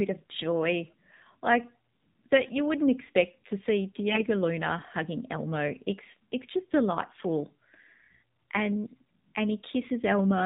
bit of joy. Like that you wouldn't expect to see Diego Luna hugging Elmo. It's it's just delightful. And and he kisses Elmo